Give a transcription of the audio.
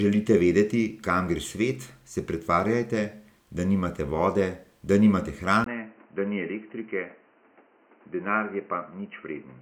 želite vedeti, kam gre svet, se pretvarjajte, da nimate vode, da nimate hrane, da ni elektrike, denar je pa ničvreden.